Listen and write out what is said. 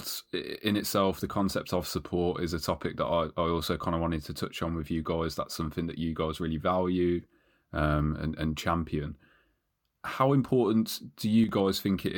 in itself, the concept of support is a topic that I, I also kind of wanted to touch on with you guys. That's something that you guys really value um, and, and champion. How important do you guys think it